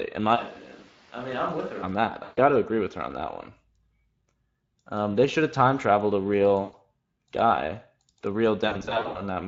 in my opinion. I mean, I'm with her on that. got to agree with her on that one. Um, they should have time traveled a real guy, the real Denzel in that